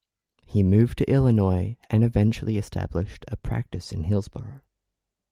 He moved to Illinois and eventually established a practice in Hillsboro.